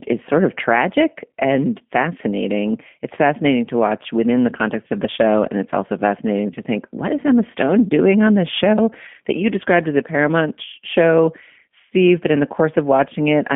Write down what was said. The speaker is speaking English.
is sort of tragic and fascinating. It's fascinating to watch within the context of the show. And it's also fascinating to think what is Emma Stone doing on this show that you described as a Paramount sh- show, Steve? But in the course of watching it,